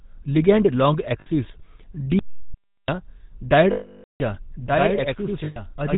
ligand long axis D died died ॲक्सिसच्या अधिक